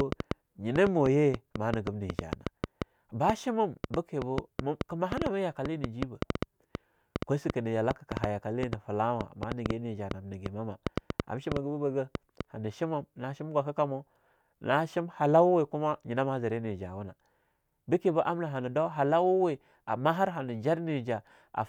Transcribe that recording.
bo nyina muyi ma nigib ni ja'a na. Ba shimam bekambo ke mahanama yakali na jin jebah, kwaska na yalaka ka hayakale na fellawa, ma nigi nija'a nam nigi mama ham shimagah bibagah, hana shimam na shim gwaka kamo na shim hallawe kuma nyina ma ziri ni ja'wuna. Beke bo amna ha dau hallawe amahar hana jar ni ja'a a